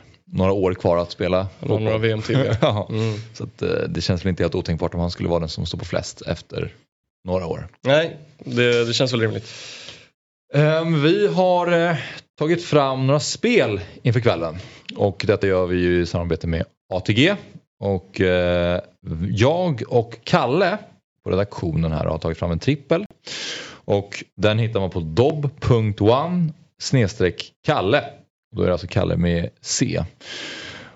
några år kvar att spela. Några VM till ja. mm. Så att, eh, det känns väl inte helt otänkbart om han skulle vara den som står på flest efter några år. Nej, det, det känns väl rimligt. Um, vi har eh, tagit fram några spel inför kvällen. Och detta gör vi ju i samarbete med ATG. Och eh, jag och Kalle på redaktionen här har tagit fram en trippel. Och den hittar man på dob.one snedstreck Kalle. Då är det alltså Kalle med C.